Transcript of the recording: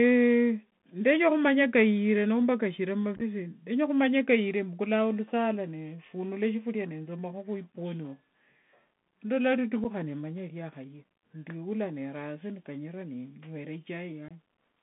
ndenya khumanya kayire nomba kashiri mavisi, enyakhumanya kayire embukulanga lusala nefunula sifuria nenzoma khwipwoni okho. Nindola nituvukha nemanya liakhaya. Ndeula nindasi nikanyira rera ichai ya